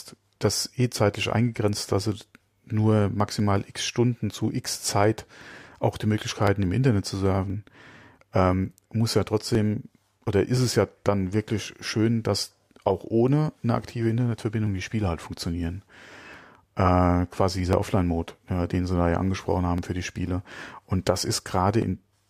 das eh zeitlich eingegrenzt, dass es nur maximal x Stunden zu x Zeit auch die Möglichkeiten im Internet zu surfen, ähm, muss ja trotzdem oder ist es ja dann wirklich schön, dass auch ohne eine aktive Internetverbindung die Spiele halt funktionieren. Äh, quasi dieser Offline-Mode, ja, den sie da ja angesprochen haben für die Spiele. Und das ist gerade in